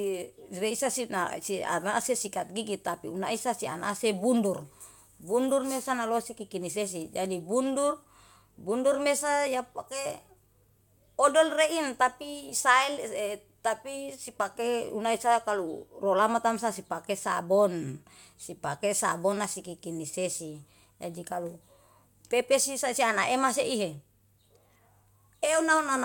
resa sina siana sika gigi tapi una sisa anase bundur. Bundur mesa nalosi kikini sesi jadi bundur, bundur mesa yapake odol rein tapi sael ee tapi sipake unesa kalu rolama tamsa sipake sabon. Sipake sabon sikikini sesi, jadi kalu pepe sisa siana ema seihe, euwnana